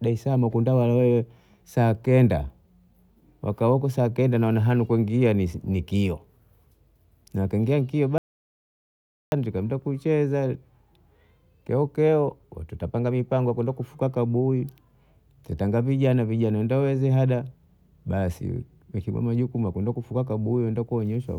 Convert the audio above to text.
es- salama kunda wala sawa kenda wakaoka sa kenda hanoko kiingia ni kio na kingia nkio nikuinda kucheza, keo keo watu tapanga mipango ya kufua kaburi tatanga vijana vijana ntahaza hada basi nikipewa majukumu ya kufuka kaburi ntaenda kuonyeshwa